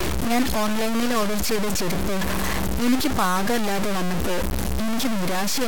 ഞാൻ ഓൺലൈനിൽ ഓർഡർ ചെയ്ത ചെരിപ്പ് എനിക്ക് പാകല്ലാതെ വന്നപ്പോ എനിക്ക് നിരാശയായി